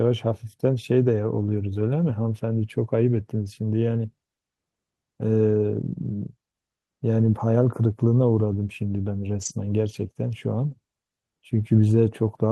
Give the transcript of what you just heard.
yavaş hafiften şey de oluyoruz öyle mi? Hanımefendi çok ayıp ettiniz şimdi yani. eee, yani hayal kırıklığına uğradım şimdi ben resmen gerçekten şu an. Çünkü bize çok daha